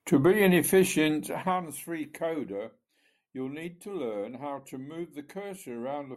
To be an efficient hands-free coder, you'll need to learn how to move the cursor around a